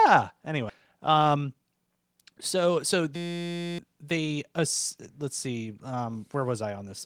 Yeah. Anyway. Um so so the the uh, let's see um where was I on this